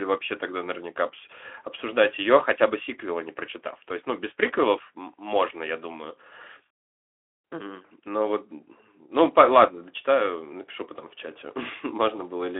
вообще тогда наверняка обсуждать ее, хотя бы сиквела не прочитав? То есть, ну, без приквелов можно, я думаю. Но вот, ну, по, ладно, дочитаю, напишу потом в чате, можно было или